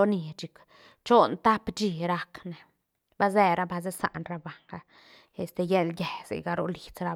loni chic chon, tap shí rac ne ba se ra banga se saan ra banga este llel giesega ro liis ra